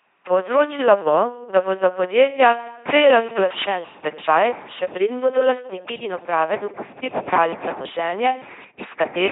Povzročila bo, da bo za podjetja prej razglašen stečaj, še preden bodo lastniki in uprave do kosti obrali premoženje, iz katerega